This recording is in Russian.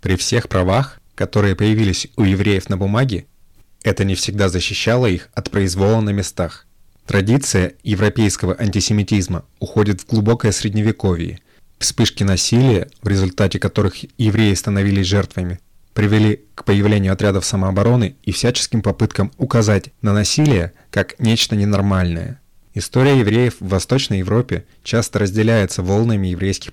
При всех правах, которые появились у евреев на бумаге, это не всегда защищало их от произвола на местах. Традиция европейского антисемитизма уходит в глубокое средневековье. Вспышки насилия, в результате которых евреи становились жертвами, привели к появлению отрядов самообороны и всяческим попыткам указать на насилие как нечто ненормальное. История евреев в Восточной Европе часто разделяется волнами еврейских